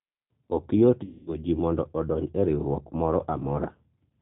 ok yot jii mondo odonji e riwruok moro amora